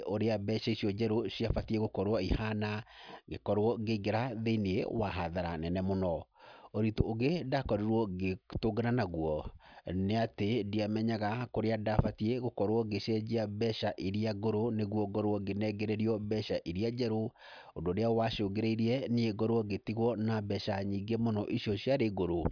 ũrĩa mbeca icio njerũ ciabatiĩ gũkorwo ihana, ngĩkorwo ngĩingĩra thĩinĩ wa hathara nene mũno, ũritũ ũngĩ ndakorirwo ngĩtũngana naguo, nĩ atĩ ndiamenyaga kũrĩa ndabatiĩ gũkorwo ngĩcenjia mbeca iria ngũrũ nĩguo ngorwo ngĩnengererio mbeca iria njerũ, ũndũ ũrĩa wacũngĩrĩirie niĩ ngoro ngĩtigwo na mbeca nyingĩ mũno ico ciarĩ ngũrũ,